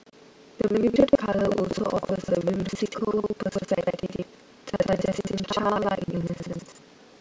the muted colour also offer a whimsical perspective suggesting childlike innocence